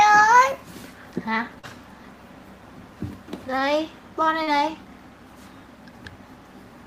chơi Hả? Đây, Bon đây đây